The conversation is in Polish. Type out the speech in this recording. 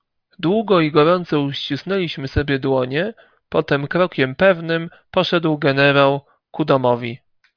"Długo i gorąco uścisnęliśmy sobie dłonie; potem krokiem pewnym poszedł generał ku domowi."